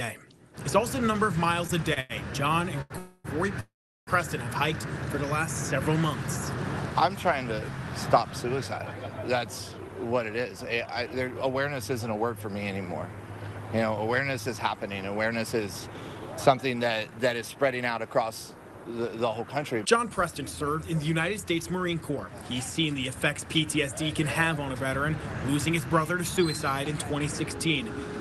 day. It's also the number of miles a day John and Corey Preston have hiked for the last several months. I'm trying to stop suicide. That's what it is. I, I, there, awareness isn't a word for me anymore. You know, awareness is happening. Awareness is something that, that is spreading out across the, the, whole country. John Preston served in the United States Marine Corps. He's seen the effects PTSD can have on a veteran, losing his brother to suicide in 2016.